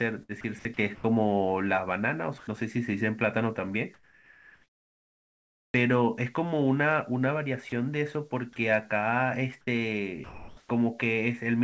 ser, decirse que es como la banana, o si- no sé si se dice en plátano también, pero es como una, una variación de eso porque acá este, como que es el